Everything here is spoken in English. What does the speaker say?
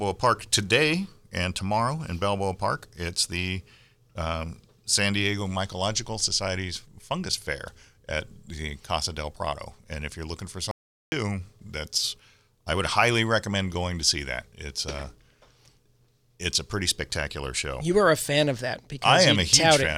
Park today and tomorrow in Balboa Park? It's the um, San Diego Mycological Society's Fungus Fair at the Casa del Prado. And if you're looking for something do, that's I would highly recommend going to see that. It's a uh, it's a pretty spectacular show. You are a fan of that because I am a huge fan